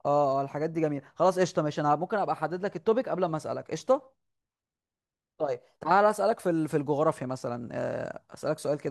اه اه الحاجات دي جميله خلاص قشطه ماشي انا ممكن ابقى احدد لك التوبيك قبل ما اسالك قشطه طيب تعالى اسالك في ال- في الجغرافيا مثلا آه، اسالك سؤال